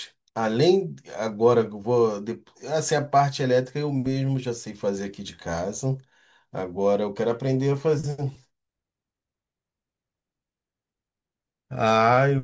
Além, agora, eu vou, de- assim, a parte elétrica eu mesmo já sei fazer aqui de casa. Agora eu quero aprender a fazer. Ah,